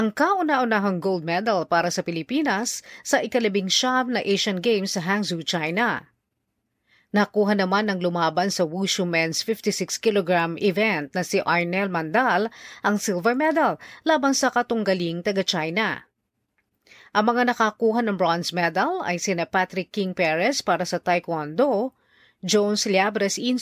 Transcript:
ang kauna-unahang gold medal para sa Pilipinas sa ikalabing siyam na Asian Games sa Hangzhou, China. Nakuha naman ng lumaban sa Wushu Men's 56kg event na si Arnel Mandal ang silver medal laban sa katunggaling taga-China. Ang mga nakakuha ng bronze medal ay sina Patrick King Perez para sa Taekwondo, Jones Liabres Inso